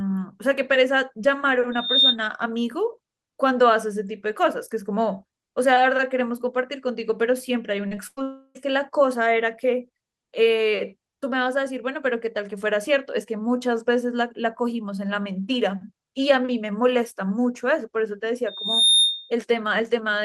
o sea, qué pereza llamar a una persona amigo cuando hace ese tipo de cosas, que es como, o sea, de verdad queremos compartir contigo, pero siempre hay una excusa. es que la cosa era que eh, tú me vas a decir, bueno, pero qué tal que fuera cierto. Es que muchas veces la, la cogimos en la mentira. Y a mí me molesta mucho eso. Por eso te decía como el tema, el tema